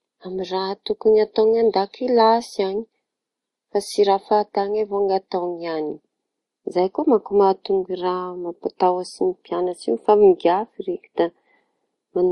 amin'ny raha tokony ataony an-dakilasy any fa tsy raha fantany avao ny ataony any; zay koa mantsy mahatonga raha mampatahotsy mpianatsy io fa migafy reky da